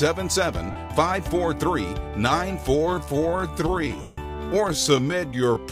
877 543 9443 or submit your